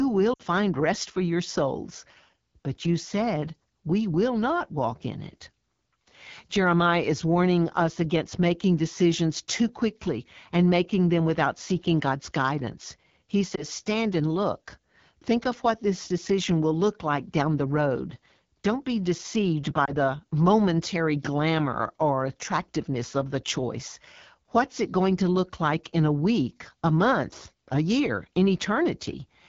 will find rest for your souls. But you said, We will not walk in it. Jeremiah is warning us against making decisions too quickly and making them without seeking God's guidance. He says, Stand and look. Think of what this decision will look like down the road. Don't be deceived by the momentary glamour or attractiveness of the choice. What's it going to look like in a week, a month, a year, in eternity?